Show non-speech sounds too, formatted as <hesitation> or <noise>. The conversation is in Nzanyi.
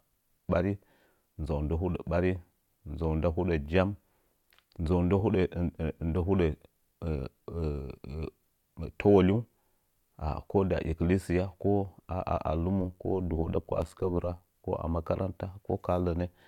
Nzau ndɨ yafə ɓari, nzau ndɨ huɗə ɓari, nzau ndɨ huɗə jam, ndɨ huɗə <hesitation> təwolingu. Ko da ekkihisiya, ka da a lumu, ko da a makaranta, ko ka ha lənə